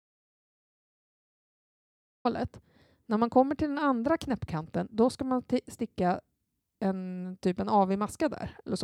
knapphålet. När man kommer till den andra knäppkanten, då ska man sticka en typ en avig maska där eller